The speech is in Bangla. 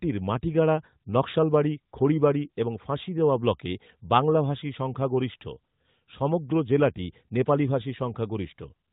"মাটিগাড়া, নাকশালবাড়ি, খড়িবাড়ি এবং ফাঁসিদেওয়া" ব্লকে বাংলাভাষী সংখ্যাগরিষ্ঠ৷ সমগ্র জেলাটি নেপালীভাষী সংখ্যাগরিষ্ঠ৷